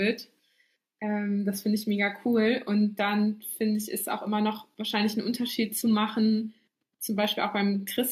wird. Ähm, das finde ich mega cool. Und dann finde ich, ist auch immer noch wahrscheinlich ein Unterschied zu machen, zum Beispiel auch beim